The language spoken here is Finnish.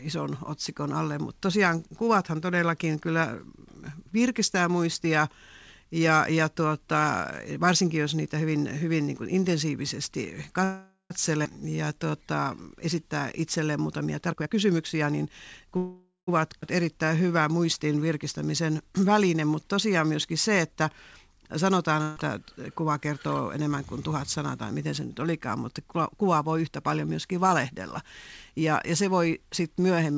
ison otsikon alle, mutta tosiaan kuvathan todellakin kyllä virkistää muistia ja, ja tuota, varsinkin jos niitä hyvin, hyvin niin intensiivisesti katselee ja tuota, esittää itselleen muutamia tarkkoja kysymyksiä, niin kuvat erittäin hyvä muistin virkistämisen väline, mutta tosiaan myöskin se, että – sanotaan, että kuva kertoo enemmän kuin tuhat sanaa tai miten se nyt olikaan, mutta kuva voi yhtä paljon myöskin valehdella. Ja, ja se voi sitten myöhemmin,